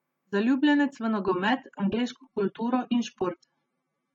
Zaljubljenec v nogomet, angleško kulturo in šport.